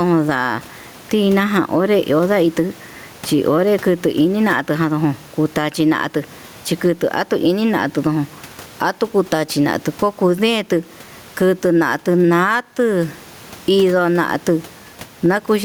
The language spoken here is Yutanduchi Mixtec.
ndoda, tiná jan onre onraitu chí onré kitinautu nó kuta chinatuu chí kutu atuu inina'a, tujun atuu kutachi na'a nakoku kuu ndentu kuduu nantuu na'atu indo natuu nakuyuye